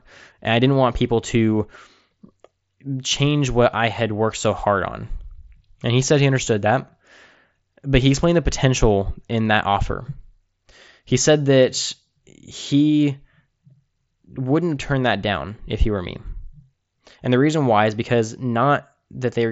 and I didn't want people to change what I had worked so hard on. And he said he understood that but he explained the potential in that offer. He said that he wouldn't turn that down if he were me. And the reason why is because not that they were